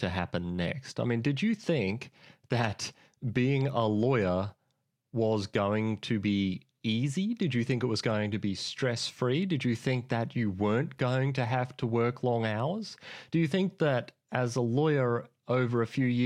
to happen next? I mean, did you think that being a lawyer was going to be easy? Did you think it was going to be stress free? Did you think that you weren't going to have to work long hours? Do you think that as a lawyer, over a few